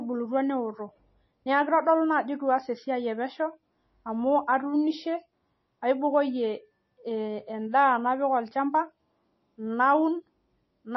netubulutwa neoto. Naaku keitodolu naa ajo eitu aas esiai epesheu amu atuunishe, eibukoiye endaa napik olchamba, naun,